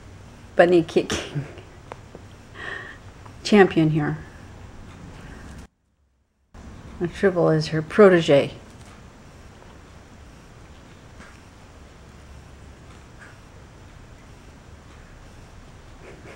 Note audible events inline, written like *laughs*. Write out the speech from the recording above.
bunny kicking *laughs* champion here. And Tribble is her protege.